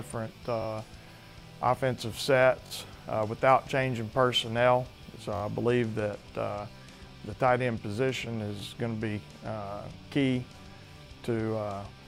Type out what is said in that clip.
different uh, offensive sets uh, without changing personnel. So I believe that uh, the tight end position is going to be uh, key to uh,